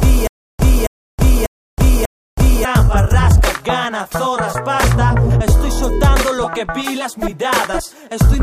trampas, rasca, gana, zorras, pasta Estoy soltando lo que vi las miradas. Estoy